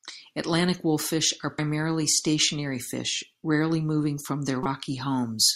Atlantic wolffish are primarily stationary fish, rarely moving from their rocky homes.